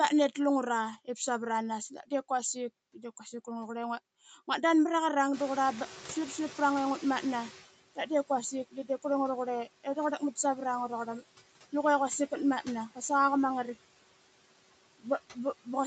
manta ip tlunqra ip savran as da de kuasik de diip kuasik kurlingua raqurla i quasik nguat dan mraqarang da qurla. Ba slap slap pra ngua i ngut mat na da de quasik de diip kurli ngua i ngut mat na da de quasik de diip kurli ngua ragurle rlagarlak mat savrangua. Raquarl luge quasik qatmatna. quasik aga ma ngaritk ba quasik